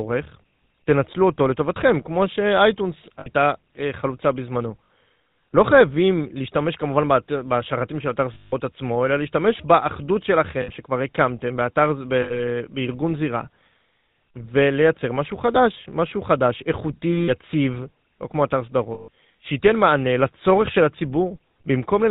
הצורך, תנצלו אותו לטובתכם, כמו שאייטונס הייתה אה, חלוצה בזמנו. לא חייבים להשתמש כמובן בשרתים של אתר סדרות עצמו, אלא להשתמש באחדות שלכם שכבר הקמתם באתר, ב, בארגון זירה, ולייצר משהו חדש, משהו חדש, איכותי, יציב, לא כמו אתר סדרות, שייתן מענה לצורך של הציבור, במקום